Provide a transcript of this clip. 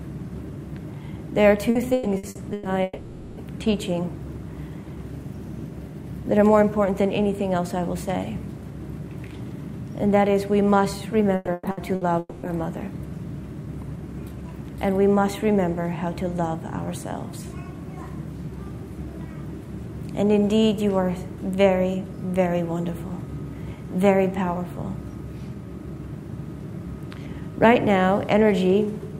There are two things that I teaching that are more important than anything else I will say. And that is, we must remember how to love our mother. And we must remember how to love ourselves. And indeed, you are very, very wonderful, very powerful. Right now, energy